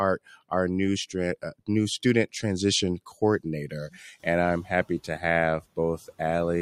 Hart, our new, stra- uh, new student transition coordinator. And I'm happy to have both Allie